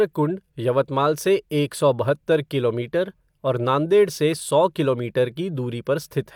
यवतमाल से एक सौ बहत्तर किलोमीटर और नांदेड़ से सौ किलोमीटर की दूरी पर स्थित